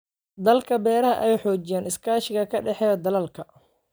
Dalagga beeraha ayaa xoojiya iskaashiga ka dhexeeya dalalka.